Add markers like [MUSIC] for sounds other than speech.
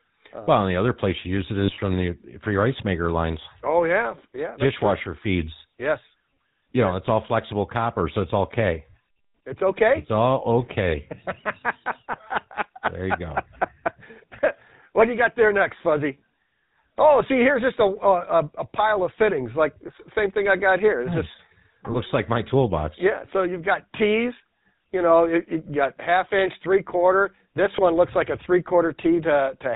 Uh, well, and the other place you use it is from the for your ice maker lines. Oh yeah, yeah. Dishwasher true. feeds. Yes. You yeah. know, it's all flexible copper, so it's all K. It's okay. It's all okay. [LAUGHS] there you go. [LAUGHS] what do you got there next, Fuzzy? Oh, see, here's just a, a, a pile of fittings, like same thing I got here. It's nice. just it looks like my toolbox. Yeah, so you've got T's, you know, you, you got half inch, three quarter. This one looks like a three quarter T to, to